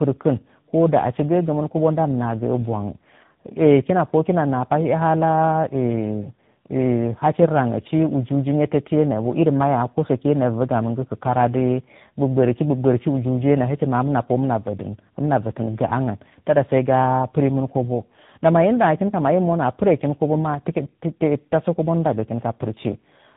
pirkin ko ɗo ci gəəgɨimin kobon, a ndamɨna gəə bwangagɨ, itɨikina pohəə hɨkina naha pa mahyaa kozokiye vəvə gamɨn ngti karatu gbəgbərəchi ujilya nyetəti hɨmɨna vadɨn gaangən. Taɗa sai ga pɨrimin kobo. Ndama, ndɨɗangakin kam a hii mɨ mona a pɨrakin kobo maa tɨ tasə kobo, ndagəkin ka pɨrchii